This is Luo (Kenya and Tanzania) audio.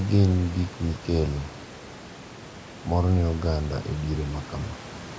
gin gik makelo mor ne oganda e diere makama.